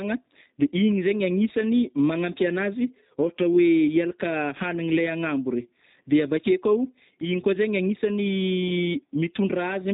de igny zegny agnisany magnampy anazy ôhatra oe ialaka hanigny le agnambo regny, de avake koao, igny koa ze agnisany mitondra azy zegny